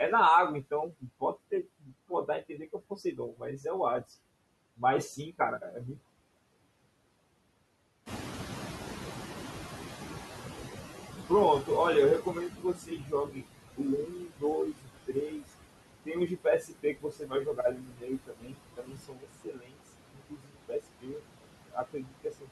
é na água, então pode ter, pode dar a entender que é o Poseidon, mas é o Hades. Mas sim, cara, Pronto, olha, eu recomendo que você jogue o um dois o três Tem uns de PSP que você vai jogar ali no meio também, que também são excelentes. Inclusive o PSP, acredito que assim, o